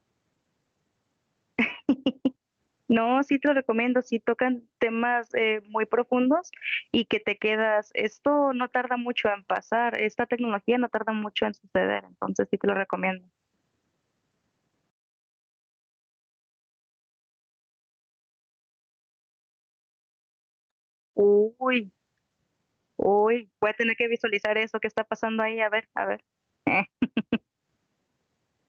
No, sí te lo recomiendo, sí tocan temas eh, muy profundos y que te quedas, esto no tarda mucho en pasar, esta tecnología no tarda mucho en suceder, entonces sí te lo recomiendo. Uy, uy, voy a tener que visualizar eso que está pasando ahí, a ver, a ver. Eh,